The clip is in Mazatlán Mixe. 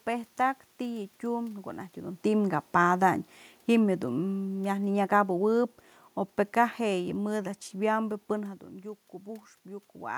pe'ej ta'aktë ti'i yë tyumbë, në ko'o najtyë dun ti'i ka padanyë ji'im jedun myaj nënyëkabëwëb opë kaj je'e yë mëd a'ax wyambë pën jedun yu'uk kubu'uxpë, yu'uk